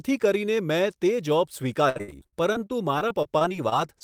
જેથી કરીને મેં તે જોબ સ્વીકારી પરંતુ મારા પપ્પાની વાત